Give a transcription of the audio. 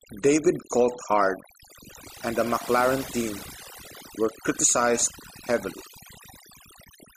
David Coulthard and the McLaren team were criticized heavily.